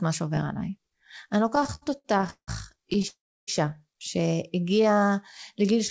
מה שעובר עליי? אני לוקחת אותך, אישה, שהגיעה לגיל